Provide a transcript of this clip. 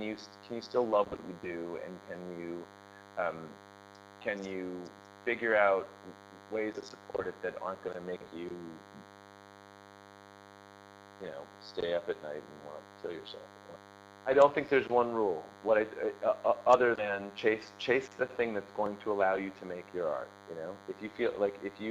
you can you still love what you do, and can you um, can you figure out ways to support it that aren't going to make you you know stay up at night and want to kill yourself i don't think there's one rule what I, uh, uh, other than chase chase the thing that's going to allow you to make your art you know if you feel like if you